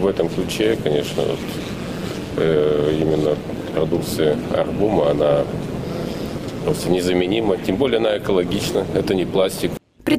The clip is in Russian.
в этом ключе, конечно, Э, именно продукции Арбума, она просто незаменима. Тем более она экологична, это не пластик.